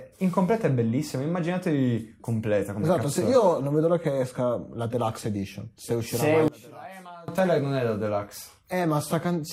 incompleta è bellissima, immaginatevi completa. Come esatto, cazzo. se io non vedo l'ora che esca la Deluxe Edition. Se uscirà se uscirà, la Deluxe. Eh, ma Twilight non è la Deluxe. Eh, ma sta canzone...